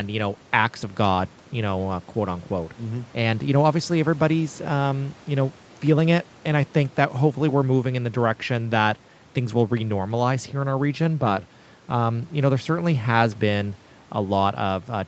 you know acts of God, you know, uh, quote unquote. Mm-hmm. And you know, obviously everybody's um, you know feeling it, and I think that hopefully we're moving in the direction that things will renormalize here in our region. Mm-hmm. But um, you know, there certainly has been a lot of uh,